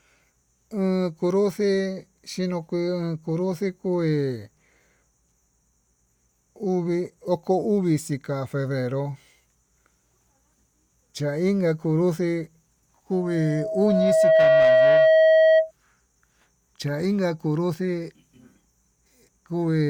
iin konruxí xhinokui kunruxi kuii, uvi oko uvi xika febrero xa'a inka kunruxi kuvi uñi xiña mayó cha inka konruxi kuí